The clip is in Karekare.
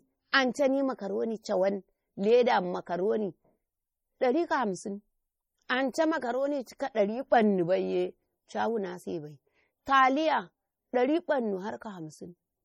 ancani makaromi cawan ledama makaroni ɗari ka hamsi anca makaroni cika dari ƃannubaiye cawunasebai, Taliya ɗan ƃannu harka hamsim